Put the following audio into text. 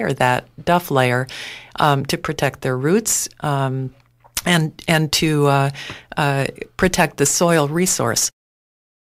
that duff layer um, to protect their roots. Um, and and to uh, uh, protect the soil resource. So